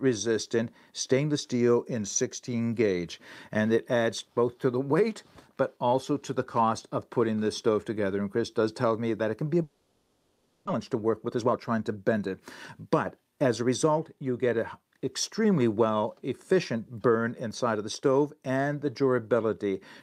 resistant stainless steel in 16 gauge. And it adds both to the weight, but also to the cost of putting this stove together. And Chris does tell me that it can be a challenge to work with as well, trying to bend it. But as a result, you get a extremely well efficient burn inside of the stove and the durability.